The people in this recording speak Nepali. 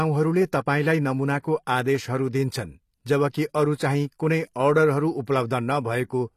ठाउँहरूले तपाईँलाई नमूनाको आदेशहरू दिन्छन्, जबकि अरू चाहिँ कुनै अर्डरहरू उपलब्ध नभएको